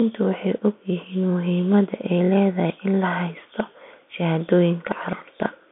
way ogyihiin muhiimadda ay leedahay in la haysto shahaadooyinka carruurta.